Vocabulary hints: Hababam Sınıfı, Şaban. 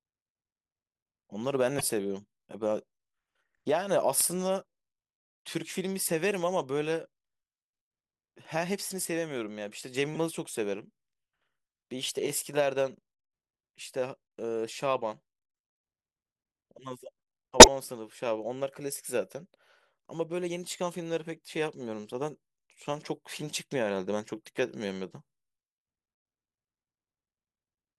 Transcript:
onları ben de seviyorum. Ya ben- Yani aslında Türk filmi severim ama böyle he, hepsini sevemiyorum ya. İşte Cem Yılmaz'ı çok severim. Bir işte eskilerden işte e, Şaban. Ondan sonra Hababam Sınıfı, Şaban onlar klasik zaten. Ama böyle yeni çıkan filmlere pek şey yapmıyorum. Zaten şu an çok film çıkmıyor herhalde. Ben çok dikkat etmiyorum ya da.